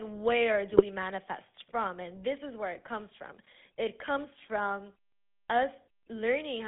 and where do we manifest from and this is where it comes from it comes from us learning